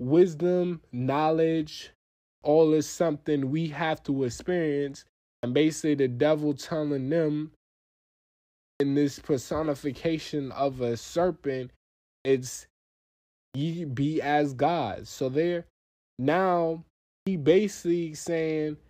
wisdom, knowledge, all is something we have to experience. And basically, the devil telling them in this personification of a serpent, it's ye be as gods. So, there now he basically saying